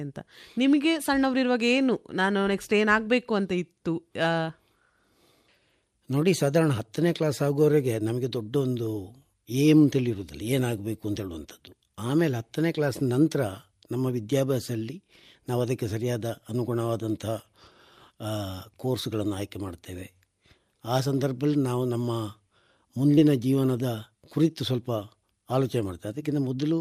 ಅಂತ ನಿಮಗೆ ಇರುವಾಗ ಏನು ನಾನು ನೆಕ್ಸ್ಟ್ ಏನಾಗಬೇಕು ಅಂತ ಇತ್ತು ನೋಡಿ ಸಾಧಾರಣ ಹತ್ತನೇ ಕ್ಲಾಸ್ ಆಗೋವರೆಗೆ ನಮಗೆ ದೊಡ್ಡ ಒಂದು ಏಮ್ ತಿಳಿರುವುದಿಲ್ಲ ಏನಾಗಬೇಕು ಅಂತ ಹೇಳುವಂಥದ್ದು ಆಮೇಲೆ ಹತ್ತನೇ ಕ್ಲಾಸ್ ನಂತರ ನಮ್ಮ ವಿದ್ಯಾಭ್ಯಾಸದಲ್ಲಿ ನಾವು ಅದಕ್ಕೆ ಸರಿಯಾದ ಅನುಗುಣವಾದಂಥ ಕೋರ್ಸ್ಗಳನ್ನು ಆಯ್ಕೆ ಮಾಡ್ತೇವೆ ಆ ಸಂದರ್ಭದಲ್ಲಿ ನಾವು ನಮ್ಮ ಮುಂದಿನ ಜೀವನದ ಕುರಿತು ಸ್ವಲ್ಪ ಆಲೋಚನೆ ಮಾಡ್ತಾರೆ ಅದಕ್ಕಿಂತ ಮೊದಲು